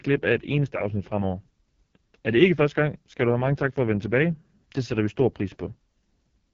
glip af et eneste afsnit fremover. Er det ikke første gang, skal du have mange tak for at vende tilbage. Det sætter vi stor pris på.